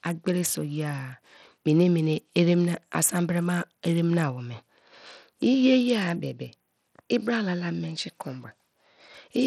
a gberi so ye-a mene-mene asambrima eremi awome, i ye ye-a bebe i ibralala menji konba, i